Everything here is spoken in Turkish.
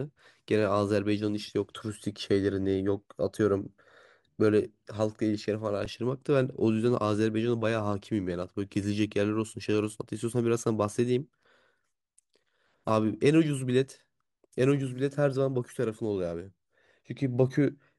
Gene Azerbaycan'ın işte yok turistik şeylerini yok atıyorum böyle halkla ilişkileri falan araştırmaktı. Ben o yüzden Azerbaycan'a bayağı hakimim yani. At böyle gezilecek yerler olsun şeyler olsun. Hatta istiyorsan biraz sana bahsedeyim. Abi en ucuz bilet en ucuz bilet her zaman Bakü tarafına oluyor abi. Çünkü Bakü